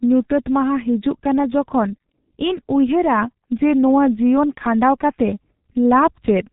ᱧᱩᱛᱟᱹᱛ ᱢᱟᱦᱟ ᱦᱤᱡᱩᱜ ᱠᱟᱱᱟ ᱡᱚᱠᱷᱚᱱ ᱤᱧ ᱩᱭᱦᱟᱹᱨᱟ ᱡᱮ ᱱᱚᱶᱟ ᱡᱤᱭᱚᱱ ᱠᱷᱟᱸᱰᱟᱣ ᱠᱟᱛᱮ ᱞᱟᱵᱷ ᱪᱮᱫ ?